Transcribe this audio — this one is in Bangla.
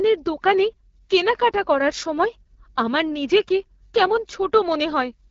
দোকানে কেনাকাটা করার সময় আমার নিজেকে কেমন ছোট মনে হয়।